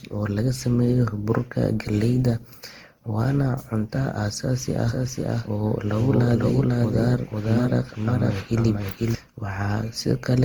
oo laga sameeyo burka galleyda, waana cunto aasaasi ah oo lagu ladhay khudaar, maraq ama hilib. Waxaa kaloo